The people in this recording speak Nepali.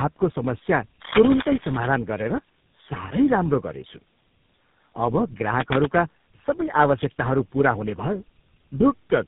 अभावको समस्या तुरुन्तै समाधान गरेर साह्रै राम्रो गरेछु। अब ग्राहकहरूका सबै आवश्यकताहरू पुरा हुने भयो। ढुक्क